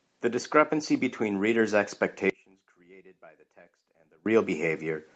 The discrepancy between reader’s expectations real behaviour